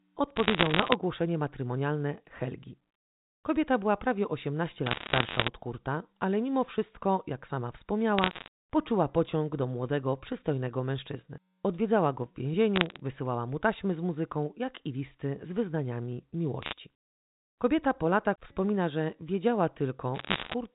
odpowiedział na ogłoszenie matrymonialne Helgi. Kobieta była prawie 18 lat starsza od Kurta, ale mimo wszystko, jak sama wspomniała, Poczuła pociąg do młodego, przystojnego mężczyzny. Odwiedzała go w więzieniu, wysyłała mu taśmy z muzyką, jak i listy z wyznaniami miłości. Kobieta po latach wspomina, że wiedziała tylko, iż Kurt